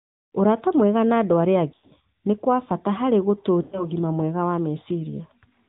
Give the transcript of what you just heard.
Ũrata mwega na andũ arĩa angĩ nĩ kwa bata harĩ gũtũũria ũgima mwega wa meciria.